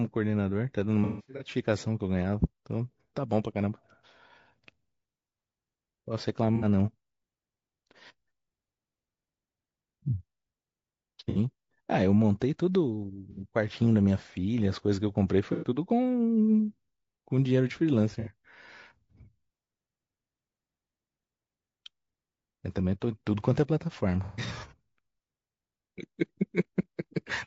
coordenador, tá dando mais que a gratificação que eu ganhava. Então tá bom pra caramba. Posso reclamar, não. Sim. Ah, eu montei tudo, o quartinho da minha filha, as coisas que eu comprei foi tudo com, com dinheiro de freelancer. Eu também tô em tudo quanto é plataforma.